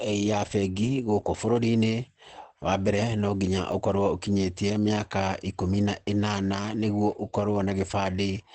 ya bengi gũkũ bũrũri-inĩ, wa mbere no nginya ũkorwo ũkinyĩtie mĩaka ikũmi na ĩnana nĩguo ũkorwo na gĩbandi,